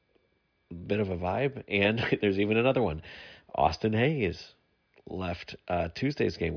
bit of a vibe. And there's even another one Austin Hays left uh, Tuesday's game